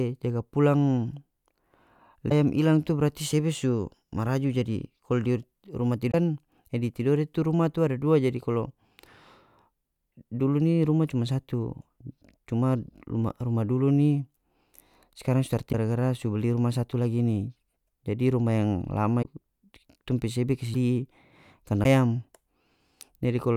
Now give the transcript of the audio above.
jaga pulang ayam ilang itu berarti sebe su maraju jadi kalu di rumah tidore kan yang di tidore rumah tu rumah tu ada dua jadi kalo dulu ni rumah cuma satu cuma rumah rumah dulu ni skarang so tara tinggal gara-gara su bali rumah satu lagi ini jadi rumah yang lama tong pe sebe kase jadi kandang ayam jadi